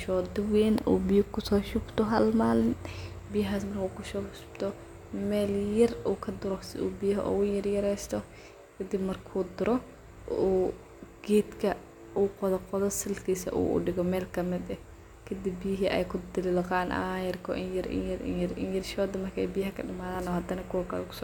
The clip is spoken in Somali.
shooda weyn uu biyo kusoshubto halamaanin biyahas na kushubto meel yaar oo kadursto oo biyaha oo uyar yaresto kadib maarku kudoro oo geedka oo qodqodho salkiisa u udigo meel kamid eehkadib biyihii ka diliqliqaan ayarko in yar in yar shooda marki biyaha kadamathano hadana biyaha